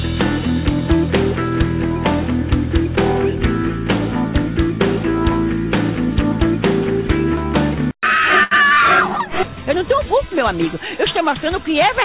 meu amigo. Eu estou mostrando o que é